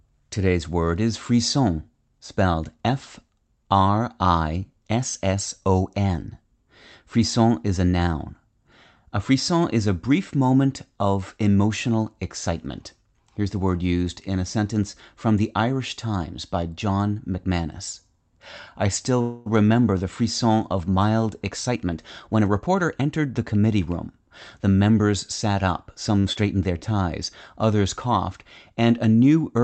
Today's word is frisson, spelled F R I S S O N. Frisson is a noun. A frisson is a brief moment of emotional excitement. Here's the word used in a sentence from the Irish Times by John McManus. I still remember the frisson of mild excitement when a reporter entered the committee room. The members sat up, some straightened their ties, others coughed, and a new